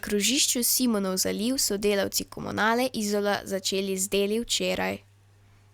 krožišču Simonov zaliv so delavci Komunale Izola začeli z deli včeraj.